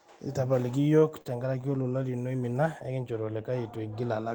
tapaliki iyiok tenkaraki olola lino oimina, ekinchoru olikae eitu igil alak